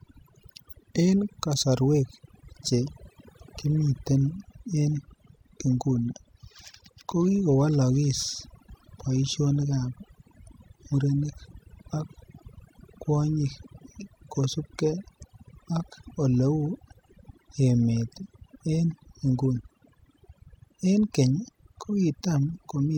En kasarwek chekimiten inguni kokikowalakis boisionikab murenik ak kwonyik, kosubke ak oleuu emeet en inguni , en keny ih kokitam